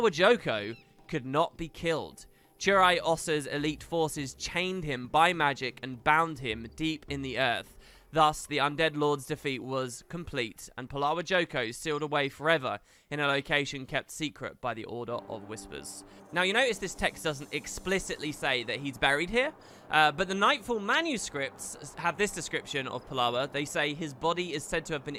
Joko could not be killed. Chirai Ossa's elite forces chained him by magic and bound him deep in the earth, Thus, the Undead Lord's defeat was complete, and Palawa Joko is sealed away forever in a location kept secret by the Order of Whispers. Now, you notice this text doesn't explicitly say that he's buried here, uh, but the Nightfall manuscripts have this description of Palawa. They say his body is said to have been